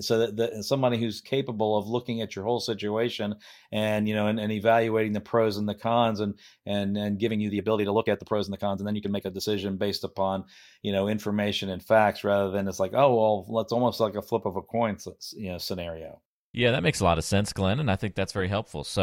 so that, that somebody who's capable of looking at your whole situation and you know and, and, evaluating the pros and the cons and and and giving you the ability to look at the pros and the cons, and then you can make a decision based upon you know information and facts rather than it's like oh well let's almost like a flip of a coin you know scenario. Yeah, that makes a lot of sense, Glenn, and I think that's very helpful. So,